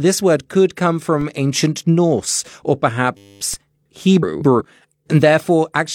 this word could come from ancient Norse or perhaps Hebrew. And therefore,